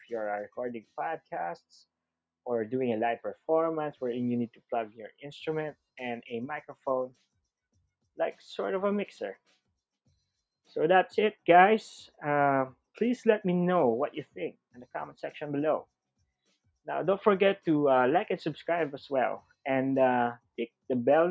you're recording podcasts or doing a live performance wherein you need to plug your instrument and a microphone like sort of a mixer so that's it guys uh, please let me know what you think in the comment section below now don't forget to uh, like and subscribe as well and uh, click the bell